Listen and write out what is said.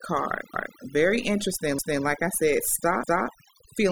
card, very interesting. Like I said, stop feeling